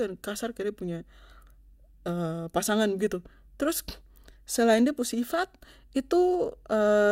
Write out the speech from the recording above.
akan kasar ke de punya pasangan begitu trus selain de pu sifat itu